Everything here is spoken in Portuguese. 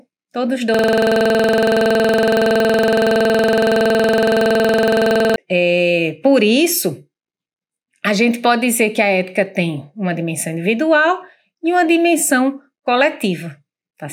Todos os é, por isso a gente pode dizer que a ética tem uma dimensão individual e uma dimensão coletiva, tá